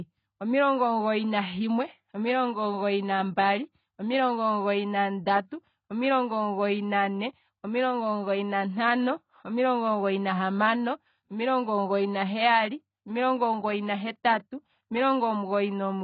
omilongo omugoyi nahimwe, omilongo omugoyi nambali, omilongo omugoyi nandatu, omilongo omugoyi nane, omilongo omugoyi nantano, omilongo omugoyi nantano, omilongo omugoyi nahamano, omilongo omugoyi naheyali, omilongo omugoyi nahetatu, omilongo omugoyi